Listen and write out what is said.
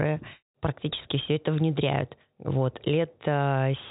практически все это внедряют. Вот, лет э,